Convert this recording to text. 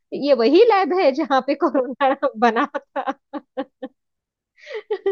ये वही लैब है जहाँ पे कोरोना बना था